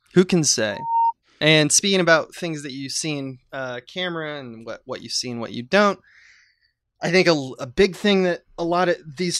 Who can say? And speaking about things that you've seen, uh, camera and what what you see and what you don't, I think a, a big thing that a lot of these